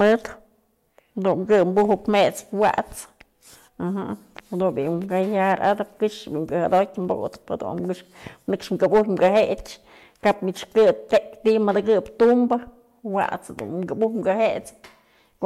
mëd jadun kë bujë jet'sëp wat's, kallaratëp këxë bi'i kë jodotyë botëp jadun këx, nëkxë këbuj kë jech kap mich kë tëk ti'i mëdëkëp tumbë, wat's dun këbuj kë jet'sëp